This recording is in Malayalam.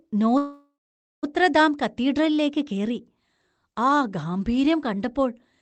നോത്ര ദാം കത്തീഡ്രലിലേക്ക് കേറി, ആ ഗാംഭീര്യം കണ്ടപ്പോൾ